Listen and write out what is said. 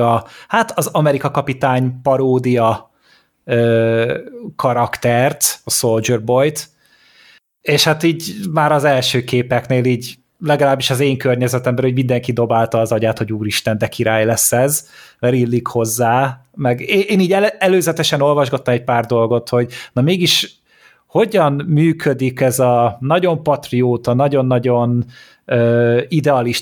a, hát az Amerika kapitány paródia ö, karaktert, a Soldier Boy-t, és hát így már az első képeknél így legalábbis az én környezetemben, hogy mindenki dobálta az agyát, hogy úristen, de király lesz ez, mert illik hozzá, meg én így előzetesen olvasgattam egy pár dolgot, hogy na mégis hogyan működik ez a nagyon patrióta, nagyon-nagyon ö, idealista